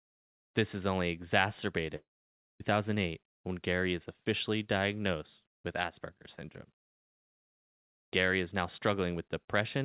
This is only exacerbated 2008 when Gary is officially diagnosed with Asperger's syndrome. Gary is now struggling with depression